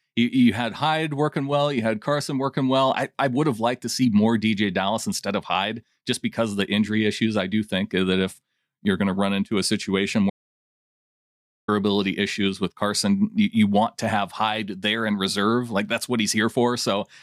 you, you, had Hyde working well. You had Carson working well. I, I would have liked to see more DeeJay Dallas instead of Hyde just because of the injury issues. I do think that if you're going to run into a situation durability issues with Carson, you, you, want to have Hyde there in reserve. Like that's what he's here for. So